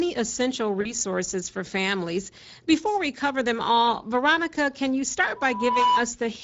essential resources for families. Before we cover them all, Veronica, can you start by giving us the